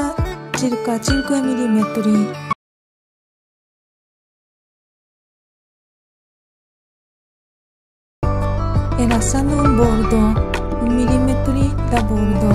circa 5 mm e lasciando un bordo millimetri da bordo